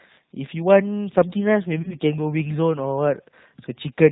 if you want something nice maybe can go big zone got chicken